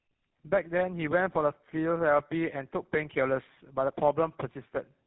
back then he went for a physiotherapy and took painkillers but the problem persisted